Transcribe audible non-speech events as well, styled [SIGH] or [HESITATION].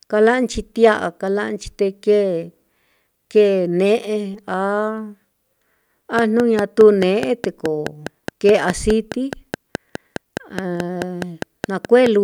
kala'anchi tia'a kala'anchi te kee, kee ne'e a a jnu ñatu ne'e te ko kee aciti [HESITATION] na kue